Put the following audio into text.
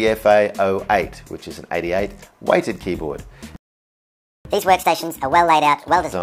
the FA 08, which is an 88 weighted keyboard. These workstations are well laid out, well